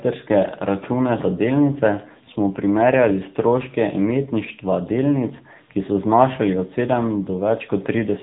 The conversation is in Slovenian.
registrske račune za delnice, smo primerjali stroške imetništva delnic, ki so znašali od sedem do več kot trideset